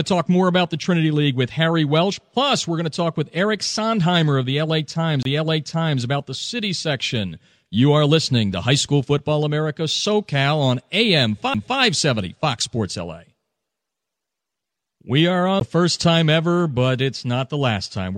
to talk more about the Trinity League with Harry Welch. Plus, we're going to talk with Eric Sondheimer of the LA Times about the city section. You are listening to High School Football America SoCal on AM 570 Fox Sports LA. We are on first time ever, but it's not the last time.